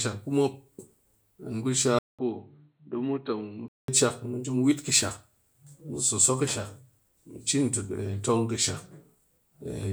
shak ku mop an ku shar de mu pet shak mu nji mu weet kishak ku mop, mu soso kishak, mu cin tong kishak